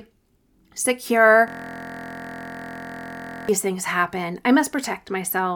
secure, these things happen. I must protect myself.